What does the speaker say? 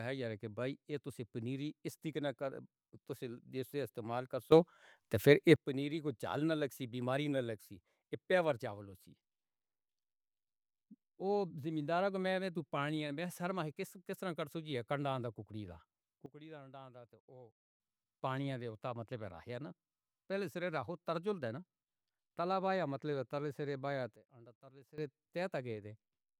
ایتھے دے پنیر اس دکھ دا استعمال کر۔ تاں پھر ایہ پنیر کوں جل نہ لگی بیماری، نہ لگی ایہ وی چاول دی۔ او زمینداراں کوں۔ میں تاں پانی۔ میں شرما کس کس طرح کر چوزیا کنڈوم ککڑی۔ ککڑی دا انڈا تاں اوہ پانی دے اتار مطلب رہا۔ پہلے چہرے کوں ترازو وچ تلے والا مطلب تلے سرے والا تاں انڈا تلے۔ سرے کہندا اے تاں۔